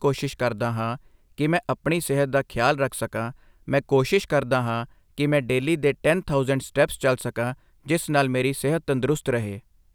ਕੋਸ਼ਿਸ਼ ਕਰਦਾ ਹਾਂ ਕਿ ਮੈਂ ਆਪਣੀ ਸਿਹਤ ਦਾ ਖਿਆਲ ਰੱਖ ਸਕਾਂ ਮੈਂ ਕੋਸ਼ਿਸ਼ ਕਰਦਾ ਹਾਂ ਕਿ ਮੈਂ ਡੇਲੀ ਦੇ ਟੈਨ ਥਾਊਸੈਂਡ ਸਟੈਪਸ ਚੱਲ ਸਕਾਂ ਜਿਸ ਨਾਲ ਮੇਰੀ ਸਿਹਤ ਤੰਦਰੁਸਤ ਰਹੇ